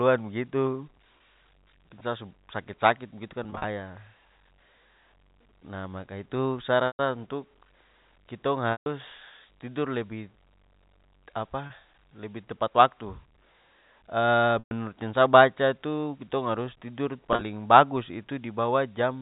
begitu sa su sakit-sakit begitu kan bahaya. Nah maka itu, sa rasa untuk kitong harus tidur lebih tepat waktu. menurut yang sa baca tu, tong harus tidur paling bagus itu dibawah jam